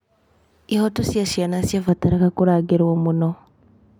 Ihooto cia ciana ciabataraga kũrangĩrwo mũno.